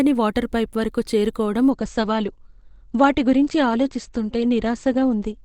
Water pipe వరకు చేరుకోవడం ఒక సవాలు, వాటి గురించి ఆలోచిస్తుంటే నిరాశగా ఉంది.